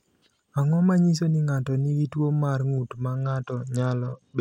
Ang’o ma nyiso ni ng’ato nigi tuwo mar ng’ut ma ng’ato nyalo